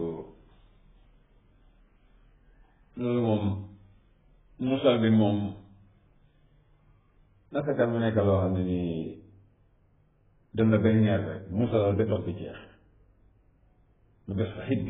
loolu moom muusal bi moom na fekka mu nekk loo xam ne nii dem na ba ŋeer rek muusalal ba ba ndox bi jeex, mu des fa heat bi